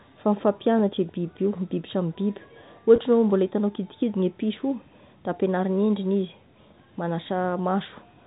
fa mifampiagnatry io bibyio, biby samy biby, ohatry zao mbola hitanao kidikidy i piso io da ampiagnarin'endriny izy magnasa maso,